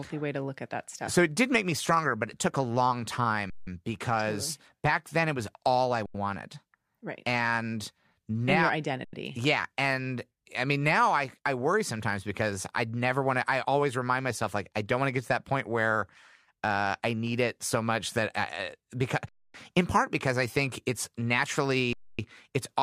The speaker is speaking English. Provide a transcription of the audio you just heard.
healthy way to look at that stuff. So it did make me stronger, but it took a long time because back then it was all I wanted. Right. And now and your identity. Yeah. And I mean, now I, I worry sometimes because i never want to, I always remind myself, like, I don't want to get to that point where uh, I need it so much that, I, uh, uh, because in part because I think it's naturally, it's